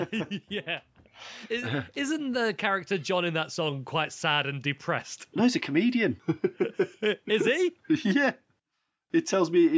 yeah. Isn't the character John in that song quite sad and depressed? No, he's a comedian. Is he? yeah. He tells me he